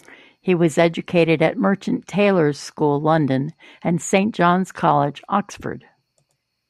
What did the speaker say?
He was educated at Merchant Taylors' School, London and Saint John's College, Oxford.